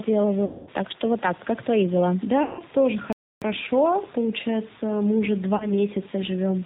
доделываю. Так что вот так. Как твои дела? Да, тоже хорошо. Получается, мы уже два месяца живем